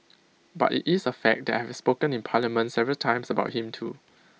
but IT is A fact that I have spoken in parliament several times about him too